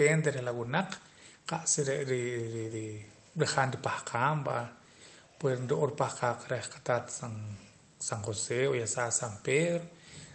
depende reh la wunaq qa'sa re' ri riijaam ripahqaam va pues n'oo ripahqaa qa reh qataat san san josé o ya sea reh qataat san pedro